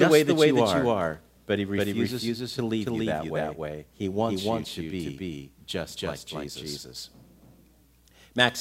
just the way that you are, but he refuses to leave you that way. He wants you to be just like Jesus.